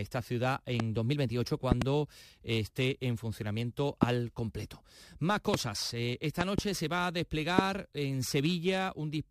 esta ciudad en 2028 cuando esté en funcionamiento al completo. Más cosas. Eh, esta noche se va a desplegar en Sevilla un